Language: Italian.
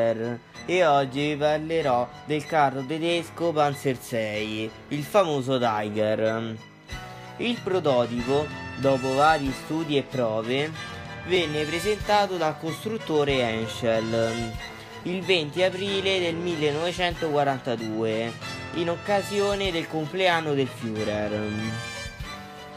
e oggi vi parlerò del carro tedesco Panzer 6, il famoso Tiger. Il prototipo, dopo vari studi e prove, venne presentato dal costruttore Henschel il 20 aprile del 1942, in occasione del compleanno del Führer.